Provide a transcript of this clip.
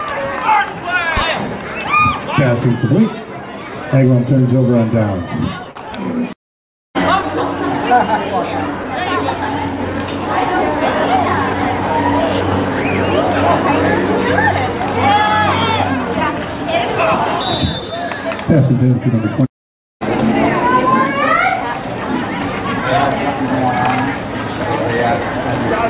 Passing complete. Agawam turns over on downs.